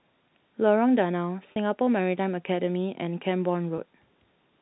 Lorong Danau Singapore Maritime Academy and Camborne Road